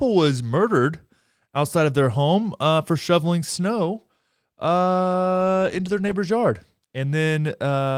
was murdered outside of their home uh, for shoveling snow uh, into their neighbor's yard. And then, uh,